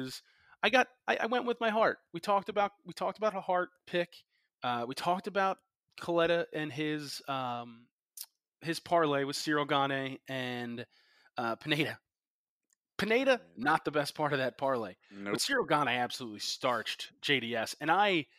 I got I, I, went with my heart. We talked about we talked about a heart pick. Uh, we talked about Coletta and his um, his parlay with Ciryl Gane and uh, Pineda. Pineda, not the best part of that parlay. Nope. But Ciryl Gane absolutely starched JDS, and I